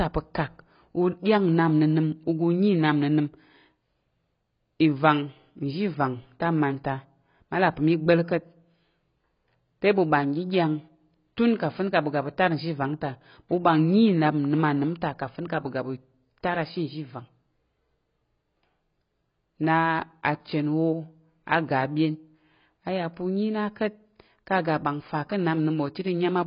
ta pa̱ kak, uɗyang nnap nənəm uga u nyi nnap nənəm ivang, nzhi ivang te amanta ma là pa̱ mi gba̱l ka̱t te ɓu ɓan nɗəɗyang tun kafin ka̱ ɓu ga ɓu tar nzhi ivang ta. Ɓu ɓan nyi nnap nnəm anəm ta kafin ka ɓu ga ɓu tar a she nzhi ivang na a chen wo a ga abyen. A ya pa̱ u nyi na ka̱t ka̱ a ga ɓan fa ka̱ nnap nnəm wo hit i nyam á